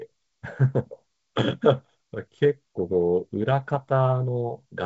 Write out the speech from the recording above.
結構こう、裏方のガ